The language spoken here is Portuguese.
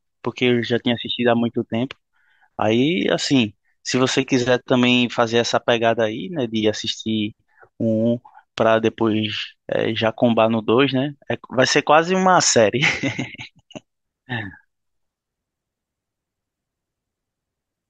Porque eu já tinha assistido há muito tempo. Aí, assim, se você quiser também fazer essa pegada aí, né, de assistir o um para depois é, já combar no dois, né? É, vai ser quase uma série.